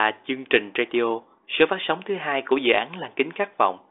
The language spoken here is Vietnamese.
là chương trình radio số phát sóng thứ hai của dự án lăng Kính Khát Vọng.